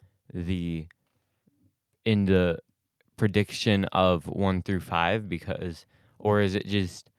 the in the prediction of 1 through 5 because or is it just